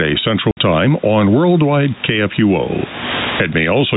Central Time on Worldwide KFUO. It may also